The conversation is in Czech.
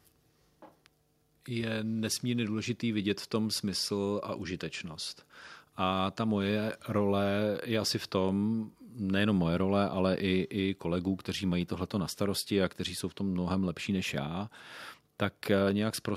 je nesmírně důležitý vidět v tom smysl a užitečnost. A ta moje role je asi v tom, nejenom moje role, ale i, i kolegů, kteří mají tohleto na starosti a kteří jsou v tom mnohem lepší než já, tak eh, nějak